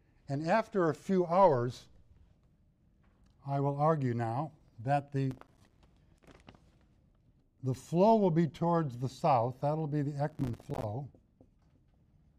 And after a few hours, I will argue now that the, the flow will be towards the south. That'll be the Ekman flow